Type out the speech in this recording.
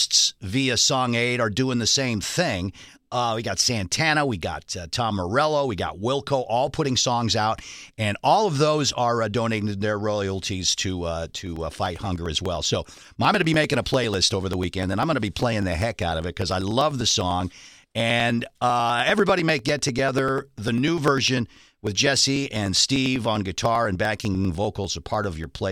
artists via Song Aid are doing the same thing. Uh, we got Santana, we got uh, Tom Morello, we got Wilco, all putting songs out, and all of those are uh, donating their royalties to uh, to uh, fight hunger as well. So I'm going to be making a playlist over the weekend, and I'm going to be playing the heck out of it because I love the song. And uh, everybody make get together the new version with Jesse and Steve on guitar and backing vocals A part of your